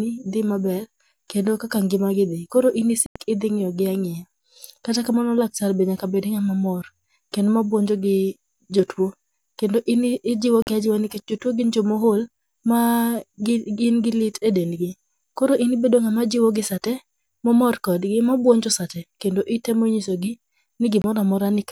ni dhii maber, kendo kaka ngimagi dhii koro in isik idhii ngiyo gii ang'iya, kata kamano laktar nyaka bed ng'atma mor kendo mabuonjo gi jotuo kendo in ijiwogi ajiwa nikech jotuo gin jokma ool ma gingi lit e dendgi, koro in ibedo ng'ama jiwogi saa tee momor kodgi, mabuonjo saa tee kendo itemo nyisogii ni gimoramora ni